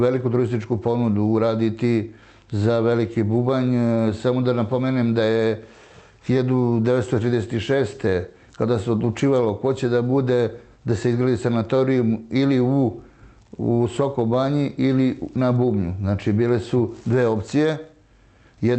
veliku turističku ponudu uraditi za veliki bubanj. Samo da napomenem da je 1936 kada se odlučivalo ko će da bude, da se izgradi sanatorijum ili u u Soko ili na Bubnju. Znači, bile su dve opcije. Jedna